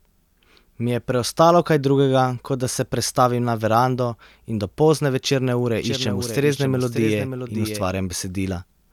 Mi je preostalo kaj drugega, kot da se prestavim na verando in do pozne večerne ure iščem ustrezne melodije in ustvarjam besedila?